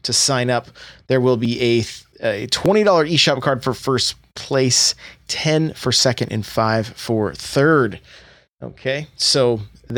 to sign up. There will be a th- a $20 eShop card for first place, 10 for second and 5 for third. Okay. So